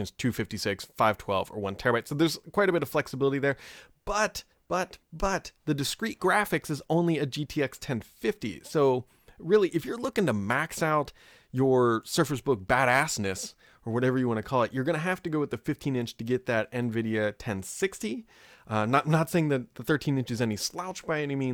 256, 512, or 1 terabyte. So there's quite a bit of flexibility there, but but, but, the discrete graphics is only a GTX 1050, so really, if you're looking to max out your Surface Book badassness, or whatever you want to call it, you're going to have to go with the 15 inch to get that NVIDIA 1060. Uh, not, not saying that the 13 inch is any slouch by any means,